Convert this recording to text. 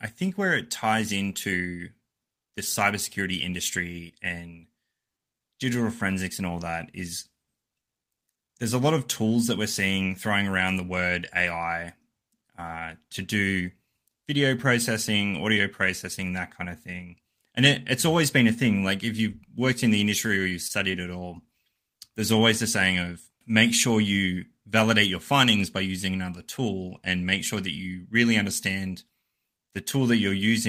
I think where it ties into the cybersecurity industry and digital forensics and all that is there's a lot of tools that we're seeing throwing around the word AI uh, to do video processing, audio processing, that kind of thing. And it, it's always been a thing. Like if you've worked in the industry or you've studied it all, there's always the saying of make sure you validate your findings by using another tool and make sure that you really understand the tool that you're using